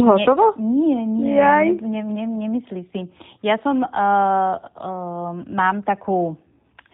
hotovo? Nie, nie, Jaj. ne, ne, ne, nemyslí si. Ja som... Uh, uh, mám takú,